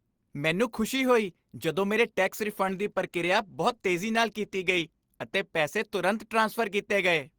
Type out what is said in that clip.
ਮੈਨੂੰ ਖੁਸ਼ੀ ਹੋਈ ਜਦੋਂ ਮੇਰੇ ਟੈਕਸ ਰਿਫੰਡ ਦੀ ਪ੍ਰਕਿਰਿਆ ਬਹੁਤ ਤੇਜ਼ੀ ਨਾਲ ਕੀਤੀ ਗਈ, ਅਤੇ ਪੈਸੇ ਤੁਰੰਤ ਟ੍ਰਾਂਸਫਰ ਕੀਤੇ ਗਏ।